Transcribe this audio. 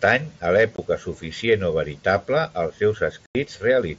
Pertany a l'època suficient o veritable els seus escrits